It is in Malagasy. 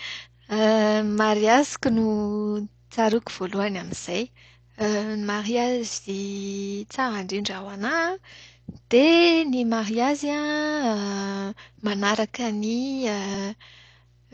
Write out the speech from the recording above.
Ny mariaziko no tsaroako voalohany amin'izay. Ny mariazy tsara indrindra ho anahy an, dia ny mariazy an manaraka ny